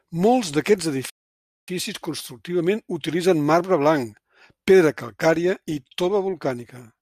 Molts d'aquests edificis constructivament utilitzen marbre blanc, pedra calcària i tova volcànica.